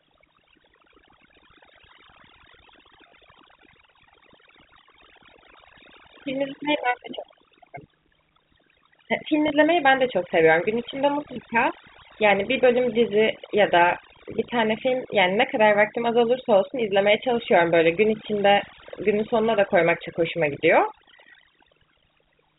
Film izlemeyi ben de çok seviyorum. E, Film izlemeyi ben de çok seviyorum. Gün içinde mutlaka yani bir bölüm dizi ya da bir tane film yani ne kadar vaktim az olursa olsun izlemeye çalışıyorum böyle gün içinde günün sonuna da koymak çok hoşuma gidiyor.